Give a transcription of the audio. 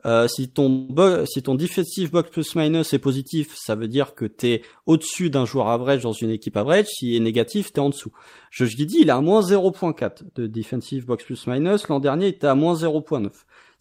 euh, si, ton si ton defensive box plus minus est positif, ça veut dire que t'es au-dessus d'un joueur average dans une équipe average. S'il est négatif, t'es en dessous. Je Giddy, il a à moins 0.4 de defensive box plus minus. L'an dernier, il était à moins 0.9.